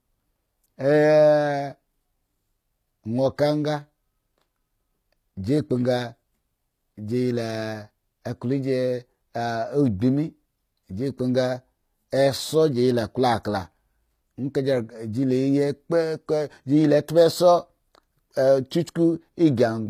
won ka anga ji kpo anga jila awoji jikpo anga jila ogbii me eso ji ye la klo aglajiye la tpa eso ki angban